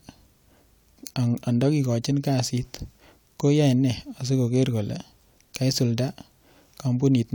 andokigochin kasit koyae ne asikoker kole kasulda kompunit